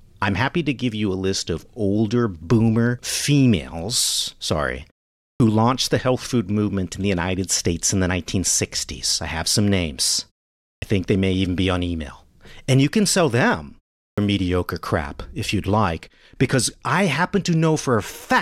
I'm happy to give you a list of older boomer females, sorry, who launched the health food movement in the United States in the 1960s. I have some names. think they may even be on email. And you can sell them your mediocre crap if you'd like, because I happen to know for a fact